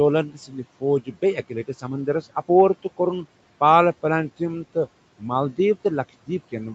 چولن سنٛدِ فوج بیٚیہِ اکہِ لٹہِ سمندرس اپور تہٕ كورٗن پال پلانتھیو م تہٕ مالدیو تہٕ لكشدیپ كین